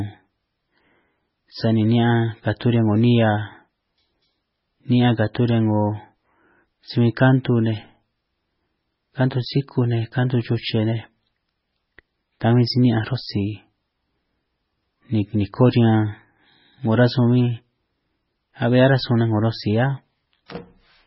sani ni'ñan riñan 'ngo nihia ni'ñan katu riñan 'ngo si bin ka'ndu nej kandu sikuj nej, kandu chuche nej, ta bin si ni'ñanj rosi ni niko riñan 'ngo rasun bin a'be aranj sun nej 'ngo rosi áj.